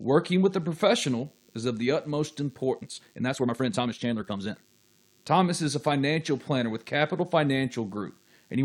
working with a professional is of the utmost importance, and that's where my friend Thomas Chandler comes in. Thomas is a financial planner with Capital Financial Group, and he